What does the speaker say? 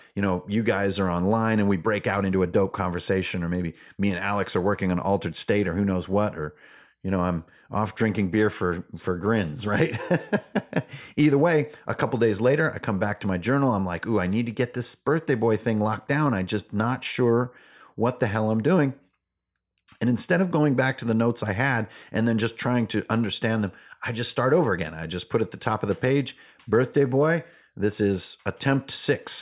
you know, you guys are online and we break out into a dope conversation or maybe me and Alex are working on altered state or who knows what or you know i'm off drinking beer for for grins right either way a couple days later i come back to my journal i'm like ooh i need to get this birthday boy thing locked down i'm just not sure what the hell i'm doing and instead of going back to the notes i had and then just trying to understand them i just start over again i just put at the top of the page birthday boy this is attempt 6